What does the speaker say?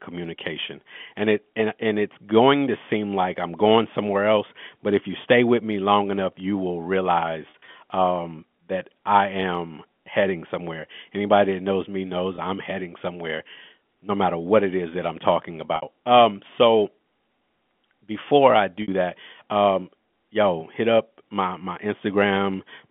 communication, and it and and it's going to seem like I'm going somewhere else, but if you stay with me long enough, you will realize um, that I am heading somewhere. Anybody that knows me knows I'm heading somewhere, no matter what it is that I'm talking about. Um, so before I do that, um, yo, hit up my my Instagram,